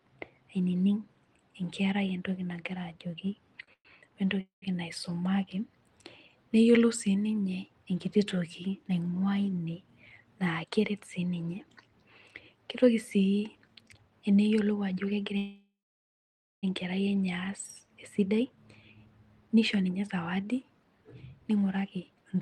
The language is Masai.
ainining enkerai entoki nagira ajoki wentoki naisumaki neyiolou sininye enkiti toki naing'ua ine naa keret sininye kitoki sii eneyiolou ajo kegira enkerai enye aas esidai nisho ninye zawadi ning'uraki